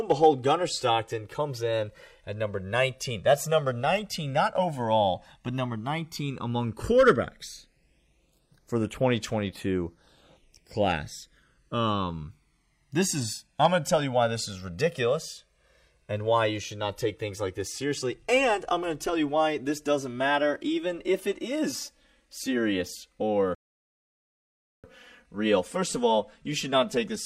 and behold, Gunnar Stockton comes in at number 19. That's number 19 not overall, but number 19 among quarterbacks for the 2022 class. Um, this is I'm going to tell you why this is ridiculous and why you should not take things like this seriously. And I'm going to tell you why this doesn't matter, even if it is serious or real. First of all, you should not take this